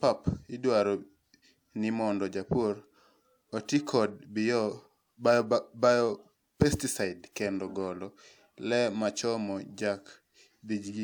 pap, idwaro ni mondo japur oti kod bio-pesticide kendo golo le machamo jaac=th gi